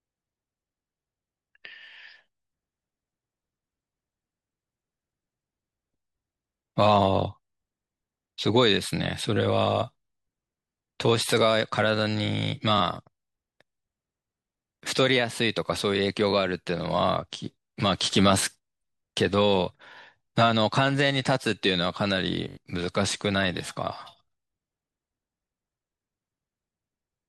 ああ、すごいですね。それは糖質が体に、まあ、太りやすいとかそういう影響があるっていうのは、き、まあ聞きますけど、あの、完全に断つっていうのはかなり難しくないですか